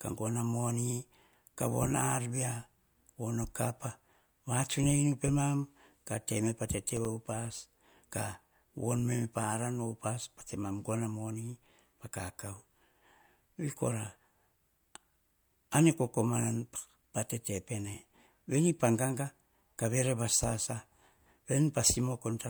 ka gono a moni ge a kain ar via von o kapa, vatsun a inu pemam. Ka te emme pa tete va upas von me eme pa aran va upas, po tse mam gono amoni, pa kao. Vei kora, a nene kokomana nu pa tete pene. Paveni pa gaga, ka vere vasasa, ka veni pa simoko